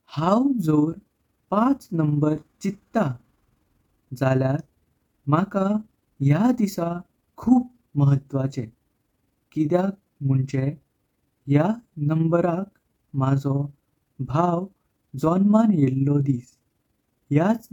हांव जोर पाच नंबर चिट्टा झाल्यार माका ह्या दिसा खूप महत्वाचें किद्याक। मुञ्चे ह्या नंबराक माझो भाव जण्मन येलो दिस ह्याच